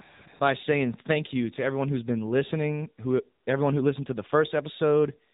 by saying thank you to everyone who's been listening, who everyone who listened to the first episode.